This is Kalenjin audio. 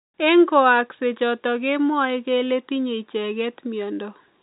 Eng kwaaksei chotok kemwoei kele tinye icheket mnyendo.